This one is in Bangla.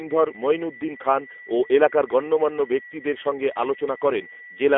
দিনভর মইন উদ্দিন খান ও এলাকার গণ্যমান্য ব্যক্তিদের সঙ্গে আলোচনা করেন জেলার